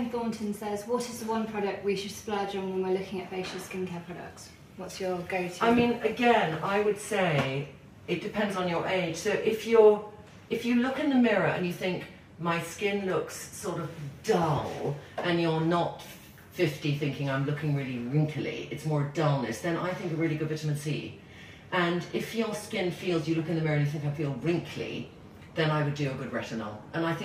Thornton says, "What is the one product we should splurge on when we're looking at facial skincare products? What's your go-to?" I mean, again, I would say it depends on your age. So if you're if you look in the mirror and you think my skin looks sort of dull, and you're not 50 thinking I'm looking really wrinkly, it's more dullness, then I think a really good vitamin C. And if your skin feels, you look in the mirror and you think I feel wrinkly, then I would do a good retinol. And I think